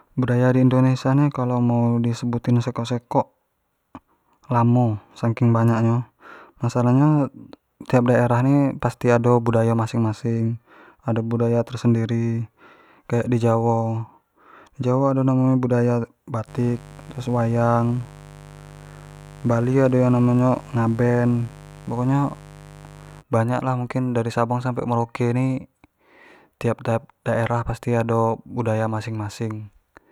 budaya di indonesia ni kalau mau di sebutin sekok sekok lamo saking banyak nyo masalah nyo tiap daerah ni pasti ado budayo masing masing, budayo tersendiri. kayak di jawo, di jawo ado namo nyo budayo batik, terus wayang, bali ado yang namo nyo ngaben, pokok nyo banyak nyo mungkin dari sabang sampai merauke ni tiap tiap daerah pasti ado budayo budayo masing masing